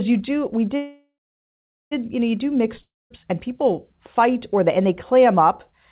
you do, we did, you know, you do mixed groups and people fight or they, and they clam up.